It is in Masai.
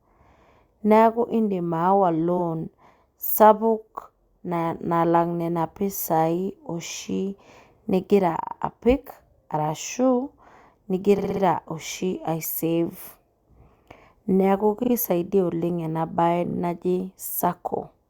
neeku idim aawa loan sapuk nalak nena pisai oshi nigira apik, arashu nigira oshi ai save. Neeku kisaidia oleng enabae naji Sacco